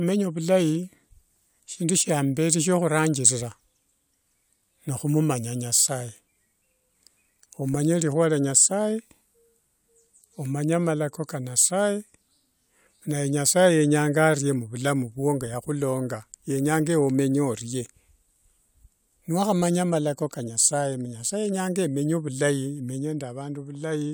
khumenya vhulai shindu shia mberi shiokhuranjirira nokhumumanya nyasaye. Omanye likhua lia nasaye, omanye malako kanasaye na nasaye yenyanga arie muvulamu vwao kiyakhulonga yenyanga ewe omenye orie. Niwakhamanya malako ka nasaye mbu nyasaye nyenyanga menye vulai, menye nende avandu vilai